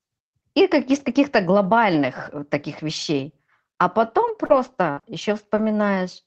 И как из каких-то глобальных э, таких вещей. А потом просто еще вспоминаешь